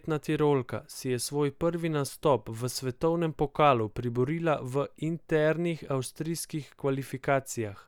Tirolka si je svoj prvi nastop v svetovnem pokalu priborila v internih avstrijskih kvalifikacijah.